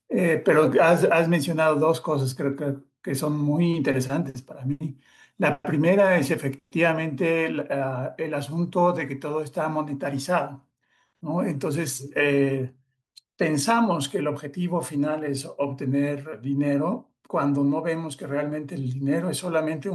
Eh, pero has, has mencionado dos cosas creo que, que son muy interesantes para mí. La primera es efectivamente el, ah, el asunto de que todo está monetarizado, ¿no? Entonces, eh, pensamos que el objetivo final es obtener dinero cuando no vemos que realmente el dinero es solamente